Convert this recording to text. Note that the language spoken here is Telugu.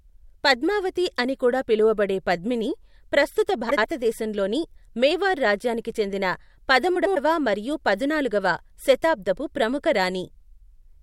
పద్మావతి అని కూడా పిలువబడే పద్మిని, ప్రస్తుత భారతదేశంలోని మేవార్ రాజ్యానికి చెందిన పదమూడవ మరియు పదునాలుగవ శతాబ్దపు ప్రముఖ రాణి.